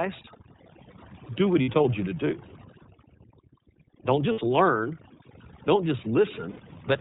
Christ? do what told you to do. Don't just learn, don't just listen, but